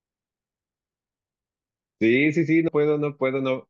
Sí, sí, sí, no puedo, no puedo, no.